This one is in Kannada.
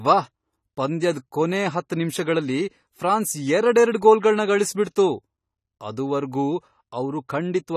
ಪಂದ್ಯದ್ ಕೊನೇ ಹತ್ತ್ ನಿಮ್ಷಗಳಲ್ಲಿ ಫ್ರಾನ್ಸ್ ಎರಡೆರಡ್ ಗೋಲ್ಗಳ್ನ ಗಳಿಸ್ಬಿಡ್ತು! ಅದುವರ್ಗೂ ಅವ್ರು ಖಂಡಿತ್ವಾಗೂ